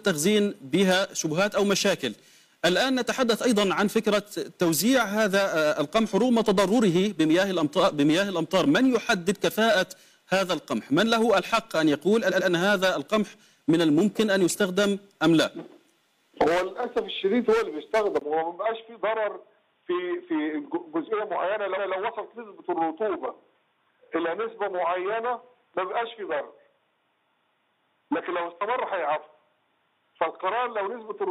التخزين بها شبهات او مشاكل الآن نتحدث أيضا عن فكرة توزيع هذا القمح رغم تضرره بمياه الأمطار, بمياه الأمطار من يحدد كفاءة هذا القمح من له الحق أن يقول أن هذا القمح من الممكن أن يستخدم أم لا؟ هو للأسف الشديد هو اللي بيستخدم هو ما بيبقاش فيه ضرر في في جزئية معينة لو وصلت نسبة الرطوبة إلى نسبة معينة ما بيبقاش فيه ضرر لكن لو استمر هيعفو فالقرار لو نسبة